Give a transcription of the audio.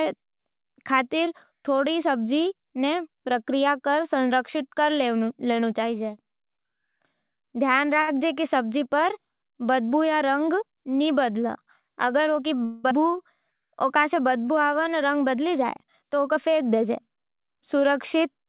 खातर थोड़ो सब्जी ने प्रक्रिया कर संरक्षित कर लेवनू चाहिए। ध्यान राखजो कि सब्जी पर बदबू या रंग बदले, तो उका फेंक देवो, सुरक्षित